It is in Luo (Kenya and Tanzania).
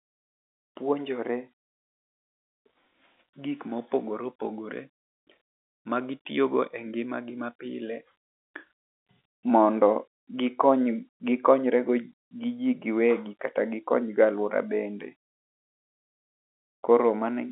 puonjore gik ma opogore opogore ma gi tiyo go e ngima gi ma pile mondo gi kony gi konyre gi gi wegi kata gi kony go aluora bende . Koro mano e